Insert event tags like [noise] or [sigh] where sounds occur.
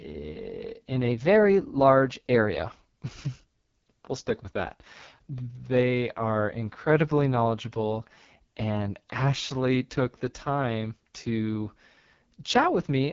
eh, in a very large area. [laughs] we'll stick with that. They are incredibly knowledgeable, and Ashley took the time to chat with me